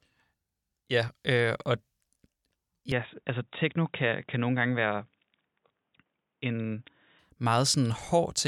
ja, øh, og ja, altså techno kan, kan nogle gange være en meget sådan hård ting,